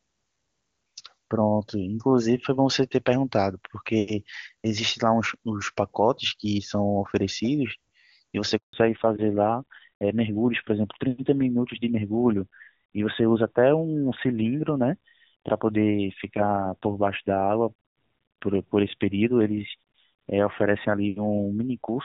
Pronto, inclusive foi bom você ter perguntado, porque existe lá uns, uns pacotes que são oferecidos e você consegue fazer lá eh, mergulhos, por exemplo, 30 minutos de mergulho e você usa até um cilindro, né, para poder ficar por baixo da água por, por esse período. Eles eh, oferecem ali um mini curso,